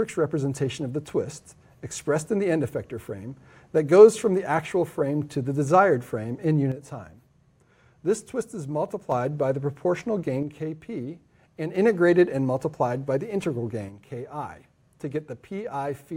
representation of the twist, expressed in the end effector frame, that goes from the actual frame to the desired frame in unit time. This twist is multiplied by the proportional gain Kp and integrated and multiplied by the integral gain Ki to get the PI